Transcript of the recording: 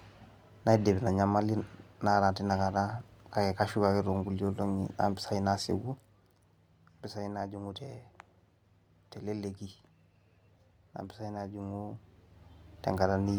naidip ina nyamali tinakata kake kashuk ake toonkulie olong'i amu imbisai naasieku mpisai naajing'u teleleki naa impisai naajing'u tenkata